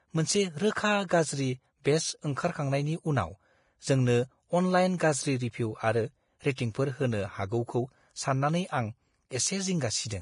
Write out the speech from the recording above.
मोनसे रोखा गाज्रि बेच ओंखारखांनायनि उनाव जोंनो अनलाइन गाज्रि रिभिउ आरो रेटिंफोर होनो हागौखौ सान्नानै आं एसे जिंगा सिदों।